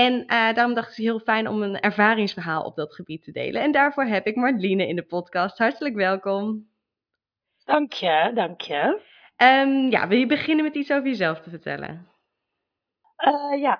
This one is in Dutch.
En eh, daarom dacht ik het heel fijn om een ervaringsverhaal op dat gebied te delen. En daarvoor heb ik Marlene in de podcast. Hartelijk welkom. Dank je, dank je. Ehm, ja, wil je beginnen met iets over jezelf te vertellen? Eh, ja,